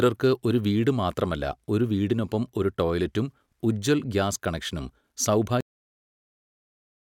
ദരിദ്രർക്ക് ഒരു വീട് മാത്രമല്ല, ഒരു വീടിനൊപ്പം ഒരു ടോയ്‌ലെറ്റും , ഉജ്ജ്വൽ ഗ്യാസ് കണക്ഷനും, സൗഭാഗ്യ